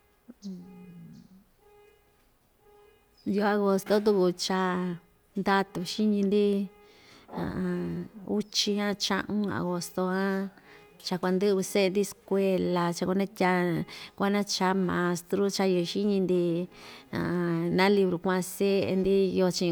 yoo agosto tuku cha ndatun xiñi‑ndi uchi chaꞌun agosto cha kuandɨꞌɨ‑vi seꞌe‑ndi skueka cha kuana tya kuanacha mastru cha yɨvɨ ñiñi‑ndi naa libru kuaꞌa seꞌe‑ndi yoo chiꞌin